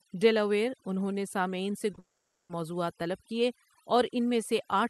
Delaware انہوں نے سامعین سے موضوعات طلب کیے اور ان میں سے